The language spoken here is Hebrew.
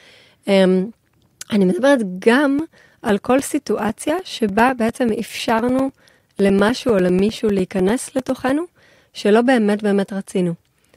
אה, אני מדברת גם על כל סיטואציה שבה בעצם אפשרנו למשהו או למישהו להיכנס לתוכנו, שלא באמת באמת רצינו.